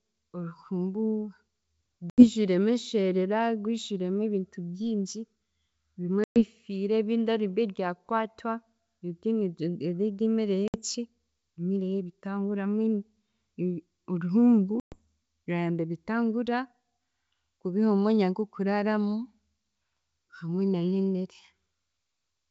oruhumbu gwijwiremu enshera, gwijwiremu ebintu bingi, bimwe bifiire ebindi aribwe ryakwatwa birye emere y'eki, emere y'ebitangura mbwenu ebi- oruhumbu rurayamba ebitangura, kubiha omwanya gw'okuraaramu hamwe na n'emere.